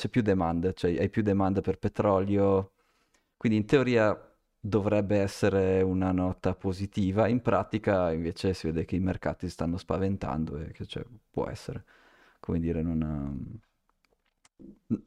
c'è più domanda, cioè hai più domanda per petrolio, quindi in teoria dovrebbe essere una nota positiva, in pratica invece si vede che i mercati si stanno spaventando e che cioè, può essere, come dire, non ehm, non